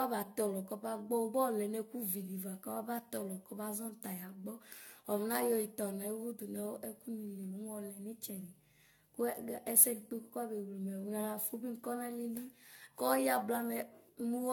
kɔbatɔlɔ kɔ aba zonʋ taya gbɔ wafɔ nayɔ yi newidʋ nʋ ɛkʋ nɩli mʋ wɔlɛ nitsɛdɩ kʋ ɛsɛ dikpekpe Kada newele mɛ wonafʋ binʋ konalɩli kɔya blamɛ mʋ